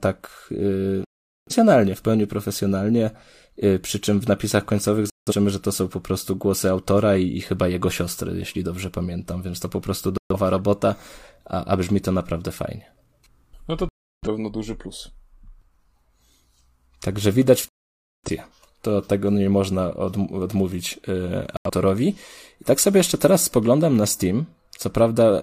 tak y, profesjonalnie, w pełni profesjonalnie, y, przy czym w napisach końcowych zobaczymy, że to są po prostu głosy autora i, i chyba jego siostry, jeśli dobrze pamiętam, więc to po prostu domowa robota, a, a brzmi to naprawdę fajnie. No to pewno duży plus. Także widać w pasję to tego nie można odmówić y, autorowi. I tak sobie jeszcze teraz spoglądam na Steam. Co prawda